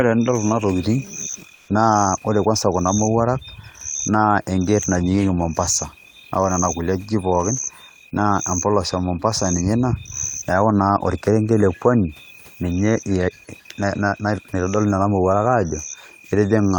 tenidol Kuna tokitin naa ore kwansa Kuna mowuarak naa egeti najingieki Mombasa naa ore Nena kulie ajijik pookin naa embolos e Mombasa ninye Ina neeku naa orkerenket le pwani ninye ilo aa Eitodolu Nena mowuarak aajo itijing'a